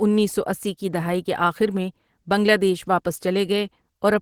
انیس سو اسی کی دہائی کے آخر میں بنگلہ دیش واپس چلے گئے اور